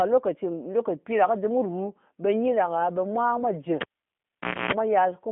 lokaci, lokacai ɗa, pi ɗa kɨ dɨm kɨ ru ɓe nyi ɗak-a ɓe mwa mwā jɨ mwa yal ko